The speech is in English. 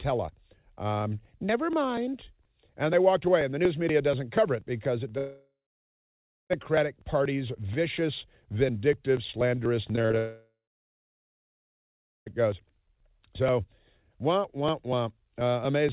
Litella, um, never mind. And they walked away, and the news media doesn't cover it because it Democratic Party's vicious, vindictive, slanderous narrative that goes. So, womp, womp, womp. Uh, amazing